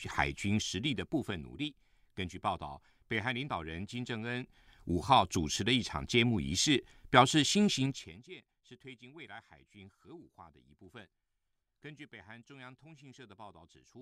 海军实力的部分努力。根据报道，北韩领导人金正恩。五号主持了一场揭幕仪式，表示新型潜舰是推进未来海军核武化的一部分。根据北韩中央通讯社的报道指出，